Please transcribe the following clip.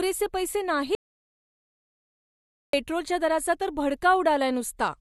पुरेसे पैसे नाहीत पेट्रोलच्या दराचा तर भडका उडालाय नुसता.